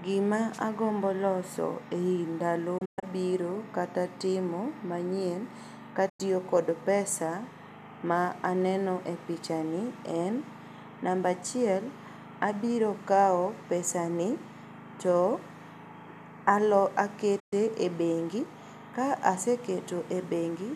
Gima agombo loso e ndalo mabiro kata timo manyien katiyo kod pesa ma aneno e pichani en, namba achiel abiro kao pesa ni to akete ebengi. Ka aseketo e bengi